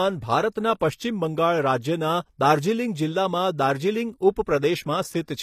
ભારતના પશ્ચિમ બંગાળ રાજ્યના દાર્જિલિંગ જિલ્લામાં દાર્જિલિંગ ઉપપ્રદેશમાં સ્થિત